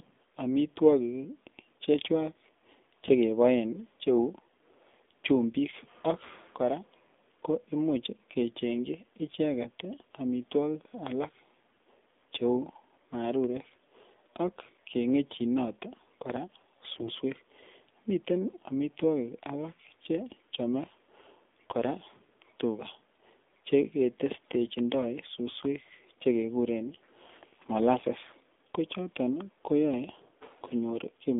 omitwokik ii chechwak che keboen che uu chumbik ak koraa kimuch kechengyi icheget omitwokik alak che uu marurek ak kengechinot ak kengechinot koraa suswek. Miten omitwokik alak che chome koraa tuga che ketestechindo suswek che keguren mollases ko choton ii ko yoe konyor